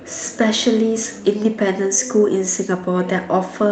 specialist independent school in Singapore they offers